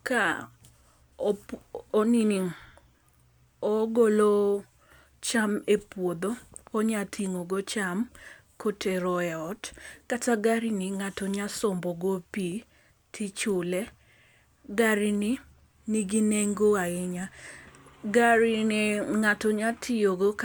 ka oo nini ogolo cham e puodho, onya tingo go cham kotero e ot kata gari ni ng'ato nya sombo go pii tichule . Gari ni nigi nengo ahinya gari ni ng'ato nya tiyo go